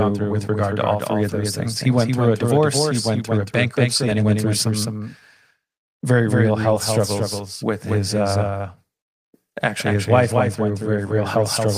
gone through with regard to all three of those things. He went through a divorce, he went through a bankruptcy, then he went through some very real health struggles with his uh, actually his wife went through very real health struggles